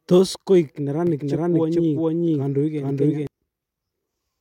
Tos koek neranik chekwonyit kandoik en Kenya?